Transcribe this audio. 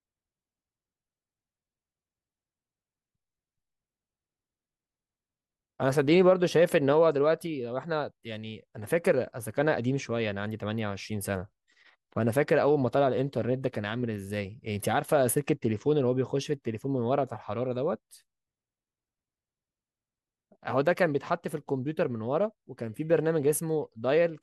انا صدقيني برضو شايف ان هو دلوقتي لو احنا يعني انا فاكر اذا كان قديم شويه انا عندي 28 سنه فانا فاكر اول ما طلع الانترنت ده كان عامل ازاي إيه، انت عارفه سلك التليفون اللي هو بيخش في التليفون من ورا بتاع الحراره دوت اهو ده كان بيتحط في الكمبيوتر من ورا وكان في برنامج اسمه دايل